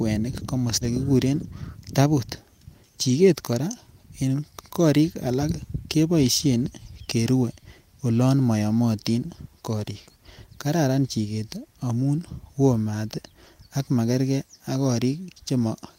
kwenik komosta nekikuren tabut, chikeet kora en korik alak keboisien kerue olon moyomotin korik, kararan chikeet ii amum wo maat ak makerge ak korik che